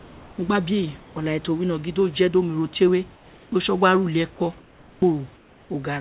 mo gbe okare ti o wino gin di o ma jedi omero tie we do sogua kporo